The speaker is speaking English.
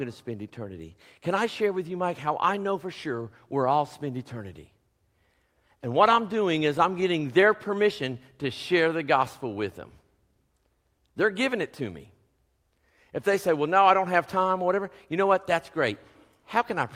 going to spend eternity. Can I share with you, Mike, how I know for sure where I'll spend eternity? And what I'm doing is I'm getting their permission to share the gospel with them. They're giving it to me. If they say, well, no, I don't have time or whatever, you know what? That's great. How can I